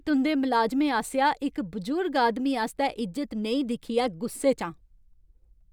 तुं'दे मलाजमें आसेआ इक बजुर्ग आदमी आस्तै इज्जत नेईं दिक्खियै गुस्से च आं।